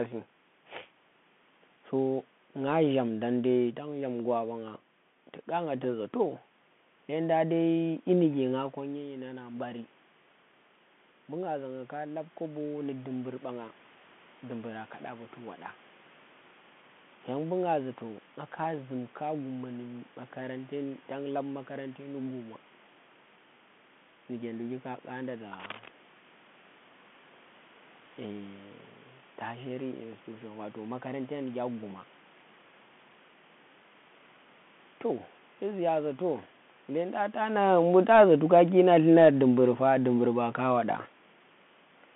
so nga zham dang dai tan zham gwa banga tu ƙanga tu za toh lendang dai yinike nga konyi yinang nang bari, bu nga za nga ka lab kobo ndi dumbur banga dumburang ka ɗaba tu waɗa, yan bu nga zi toh nga ka zum ƙya guma ndi makarante tang lab makaranta ndi guma ndike dukki ka ƙanda za tertiary institution wato makarante ndike a guma, toh ti ziya za to llendang tana mbu ta za to ka ki llunar dumbur fa dumbur ɓa ka waɗa,